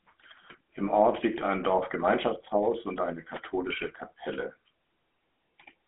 Im Ort liegt ein Dorfgemeinschaftshaus und eine katholische Kapelle.